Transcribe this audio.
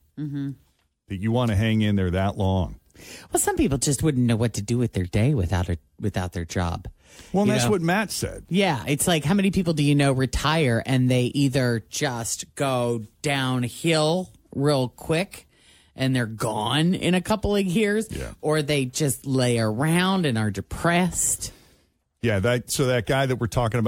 mm-hmm. that you want to hang in there that long. Well, some people just wouldn't know what to do with their day without a without their job. Well, that's know? what Matt said. Yeah, it's like how many people do you know retire and they either just go downhill real quick and they're gone in a couple of years yeah. or they just lay around and are depressed. Yeah, that so that guy that we're talking